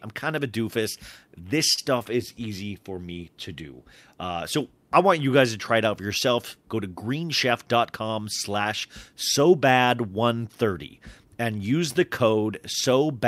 I'm kind of a doofus. This stuff is easy for me to do. Uh, so I want you guys to try it out for yourself. Go to greenchef.com slash sobad 130 and use the code sobad